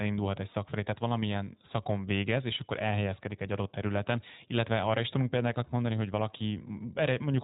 elindulhat egy szakfelé, tehát valamilyen szakon végez, és akkor elhelyezkedik egy adott területen, illetve arra is tudunk példákat mondani, hogy valaki, erre mondjuk